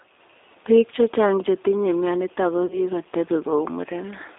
Piik chechang chetinye mionitok ko kikotepii kou murenik,